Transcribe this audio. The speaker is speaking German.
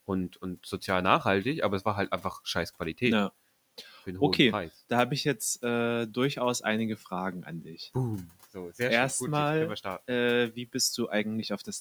und, und sozial nachhaltig, aber es war halt einfach scheiß Qualität. Ja. Für einen okay, hohen Preis. da habe ich jetzt äh, durchaus einige Fragen an dich. Boom. So, sehr Erstmal, äh, wie bist du eigentlich auf das